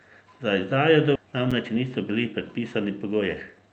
Za izdajo namreč niso bili predpisani pogoji.